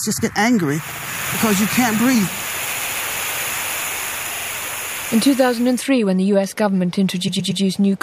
just get angry because you can't breathe. In 2003, when the US government introduced new